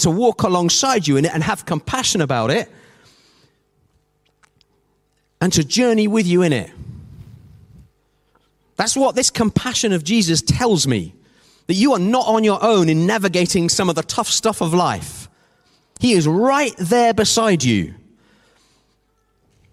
to walk alongside you in it and have compassion about it and to journey with you in it. That's what this compassion of Jesus tells me that you are not on your own in navigating some of the tough stuff of life. He is right there beside you.